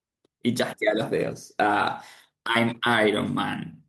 Y chasquea los dedos. Ah, I'm Iron Man.